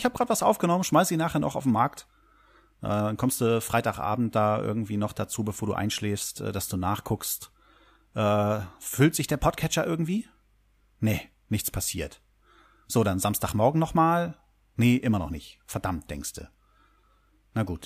habe gerade was aufgenommen, schmeiß ihn nachher noch auf den Markt. Äh, dann kommst du Freitagabend da irgendwie noch dazu, bevor du einschläfst, äh, dass du nachguckst. Äh, füllt sich der Podcatcher irgendwie? Nee, nichts passiert. So, dann Samstagmorgen nochmal. Nee, immer noch nicht. Verdammt, denkste. Na gut.